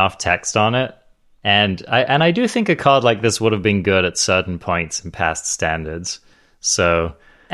text on it, and I, and I do think a card like this would have been good at certain points in past standards. So,